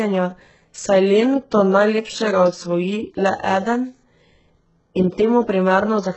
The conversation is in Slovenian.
saj lento najlepšega osvoji le eden, in temu primerno